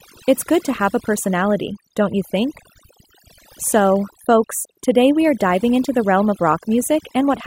It's good to have a personality, don't you think? So, folks, today we are diving into the realm of rock music and what